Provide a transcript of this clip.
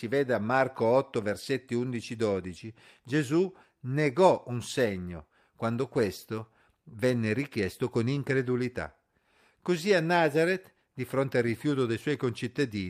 vede a Marco 8 versetti 11-12, Gesù negò un segno quando questo venne richiesto con incredulità. Così a Nazareth, di fronte al rifiuto dei suoi concittadini,